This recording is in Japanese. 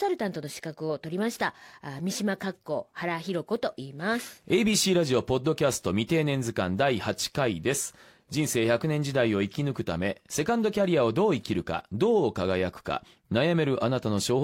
サルタントの資格を取りましたあ三島括弧原博子と言います ABC ラジオポッドキャスト未定年図鑑第8回です人生100年時代を生き抜くためセカンドキャリアをどう生きるかどう輝くか悩めるあなたの処